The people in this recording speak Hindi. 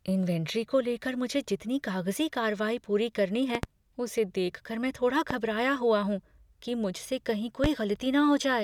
इन्वेंट्री को लेकर मुझे जितनी कागजी कार्रवाई पूरी करनी है उसे देख कर मैं थोड़ा घबराया हुआ हूँ कि मुझसे कहीं कोई गलती न हो जाए।